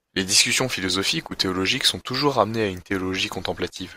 Les discussions philosophiques ou théologiques sont toujours ramenées à une théologie contemplative.